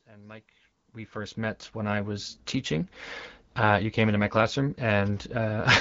And Mike, we first met when I was teaching. Uh, you came into my classroom and, uh,